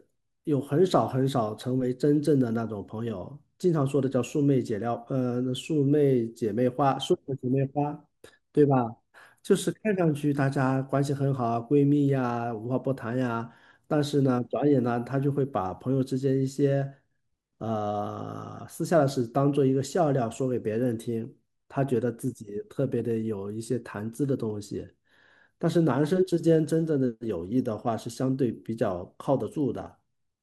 有很少很少成为真正的那种朋友，经常说的叫“素昧姐撩”，呃，“素昧姐妹花”，“素昧姐妹花”，对吧？就是看上去大家关系很好啊，闺蜜呀，无话不谈呀，但是呢，转眼呢，他就会把朋友之间一些呃私下的事当做一个笑料说给别人听，他觉得自己特别的有一些谈资的东西。但是男生之间真正的友谊的话，是相对比较靠得住的